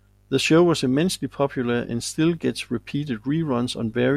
The show was immensely popular and still gets repeated re-runs on